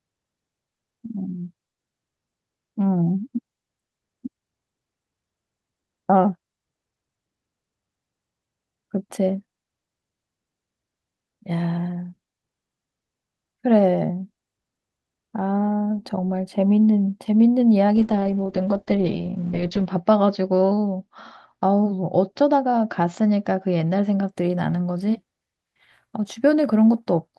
음, 음. 아, 그치. 야, 그래. 아, 정말 재밌는, 재밌는 이야기다, 이 모든 것들이. 근데 요즘 바빠가지고, 아우, 어쩌다가 갔으니까 그 옛날 생각들이 나는 거지. 아, 주변에 그런 것도